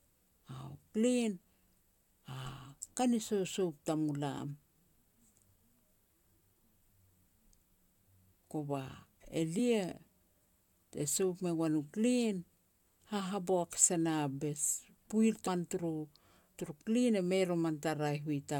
u klin a ka ni sousoup tamulam. Kova elia, te soap me goan u klin, hahaboak se na bes. Puil toroman turu-turu klin e mei roman ta raeh wi